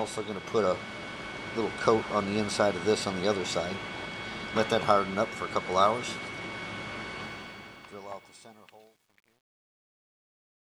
also gonna put a little coat on the inside of this on the other side. Let that harden up for a couple hours. Drill out the center hole from here.